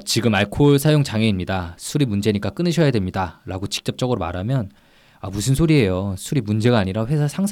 지금 알코올 사용 장애입니다. 술이 문제니까 끊으셔야 됩니다. 라고 직접적으로 말하면 아, 무슨 소리예요. 술이 문제가 아니라 회사 상사가